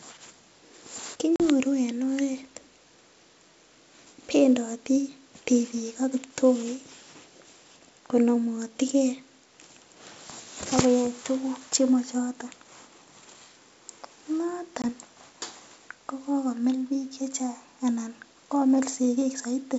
kinyoru en oret bendoti tibiik ak kiptoik konomotegee akoyoe tuguk chemochoton noton kokokomil biik chechang anan komil sigik soiti